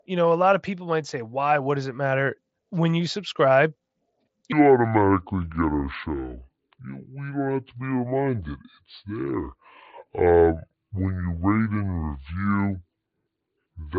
You know, a lot of people might say, why? What does it matter? When you subscribe, you automatically get our show. You, we don't have to be reminded, it's there. Um, when you rate and review,